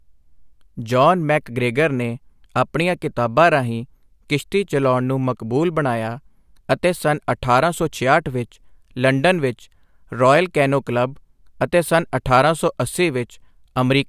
John MacGregor ਨੇ ਆਪਣੀਆਂ ਕਿਤਾਬਾਂ ਰਾਹੀਂ ਕਿਸ਼ਤੀ ਚਲਾਉਣ ਨੂੰ ਮਕਬੂਲ ਬਣਾਇਆ ਅਤੇ ਸੰਨ ਅਠਾਰਾਂ ਸੌ ਛਿਆਹਠ ਵਿੱਚ ਲੰਡਨ ਵਿੱਚ ਰਾਇਲ ਕੈਨੋ ਕਲੱਬ ਅਤੇ ਸੰਨ ਅਠਾਰਾਂ ਸੌ ਅੱਸੀ ਵਿੱਚ ਅਮੈਰੀਕਨ